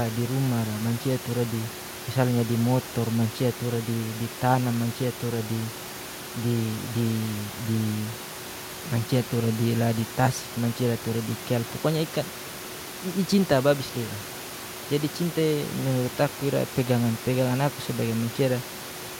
di ruma ra, mancia tura di misalnya di motor, mancia tura di ditana, mancia tura di di di di mancia tura di la di tasik, mancia ra tura di kel. pokonya iakan i i cinta babis lira. jadi, cinta ea menurut aku ira pegangan pegangan aku sebagai mancia ra